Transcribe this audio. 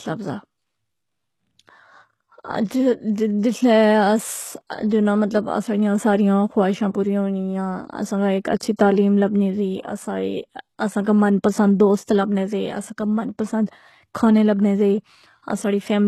مطلب زہ۔ جیڑا نہ مطلب اساں نیاں ساریاں خواہشاں پوریاں ہونییاں۔ اساں کی ایک اچھی تعلیم لبنی زی۔ اساں کا من پسند دوست لبنے زے، اساں کا من پسند کھانے لبنے زے، اساڈی فیملی